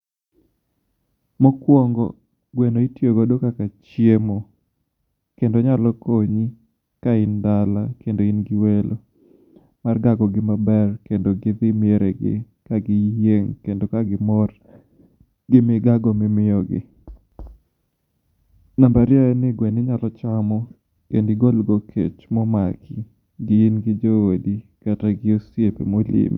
Mokwongo gweno itiyo godo kaka chiemo kendo onyalo konyi ka in dala kendo in gi welo mar gagi gi maber mondo gidhi miere gi ka giyieng' kendo ka gimor gi migago mimiyogi . Namba ariyo en ni gweno inyalo chamo kendo igol go kech momako in gi joodi kata gi osiepe molimi.